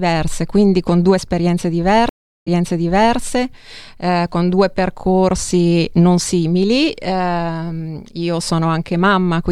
diverse, quindi con due esperienze diverse, eh, con due percorsi non simili. Eh, io sono anche mamma,